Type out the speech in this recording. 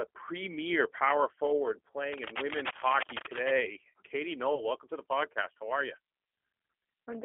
premier power forward playing in women's hockey today, Katy Knoll. Welcome to the podcast. How are you? I'm